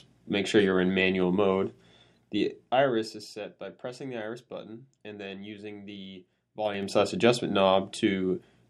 Make sure you're in manual mode. The iris is set by pressing the iris button and then using the volume slash adjustment knob to